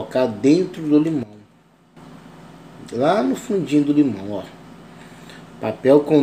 colocar dentro do limão, lá no fundinho do limão, ó. Papel com o